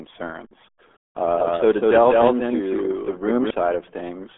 concerns. Uh, so, to delve into the room side of things,